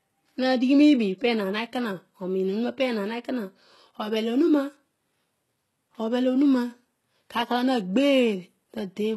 ana dighi nubi prena ekora bhel oruna, kaar olo ana ghed tade